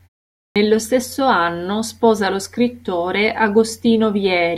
Nello stesso anno sposa lo scrittore Agostino Vieri.